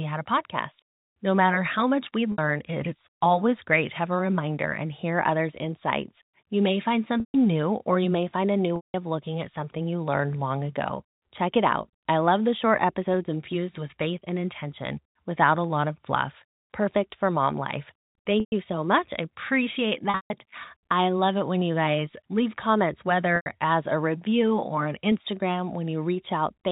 had a podcast. No matter how much we learn, it's always great to have a reminder and hear others' insights. You may find something new, or you may find a new of looking at something you learned long ago. Check it out. I love the short episodes infused with faith and intention without a lot of fluff. Perfect for mom life. Thank you so much. I appreciate that. I love it when you guys leave comments, whether as a review or on Instagram, when you reach out.